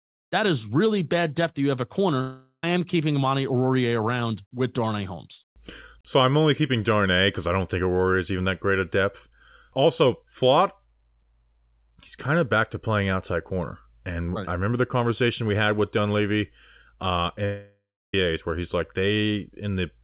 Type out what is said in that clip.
That is really bad depth that you have a corner. am keeping Amani Oruwariye around with Darnay Holmes. So I'm only keeping Darnay because I don't think Oruwariye is even that great at depth. Also, Flott, he's kind of back to playing outside corner. And right. I remember the conversation we had with Dunleavy uh, in OTAs where he's like, they in the